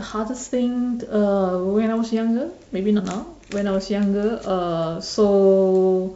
hardest thing uh when I was younger maybe not now when I was younger uh so